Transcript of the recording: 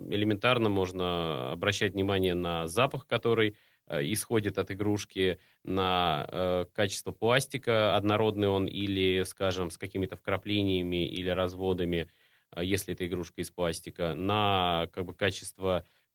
можно обращать внимание на запах, который Э, исходит от игрушки на э, качество пластика, однородный он или, скажем, с какими-то вкраплениями или разводами, э, если это игрушка из пластика, на как бы, качество,